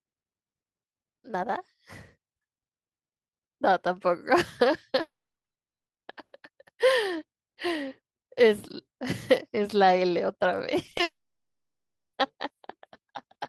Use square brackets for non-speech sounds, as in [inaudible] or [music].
¿Nada? No, tampoco. [laughs] Es, [laughs] es la L otra vez.